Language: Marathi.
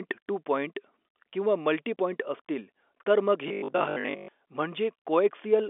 टू पॉइंट किंवा मल्टी पॉइंट असतील तर मग ही उदाहरणे म्हणजे कोएक्सीअल